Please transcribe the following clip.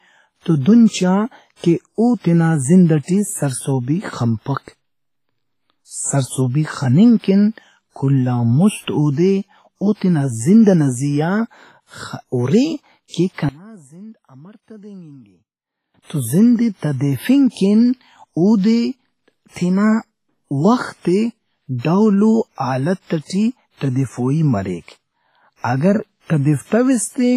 تو دہن چا کہ او تینا زند ئٹے سرسہبی خنپک۔ سرسہبی خننگ کن کل آن مُست اودے او تینا زند ئنا زیّا خہ- ہُرہِ کہ کنا زند امر تدینگنگ اے۔ تو زند ئے تدیفنگ کن اودے تینا وخت ئے ڈول و حالت ئٹے تدیفوئی مریک۔ اگہ تدیفتویس تے۔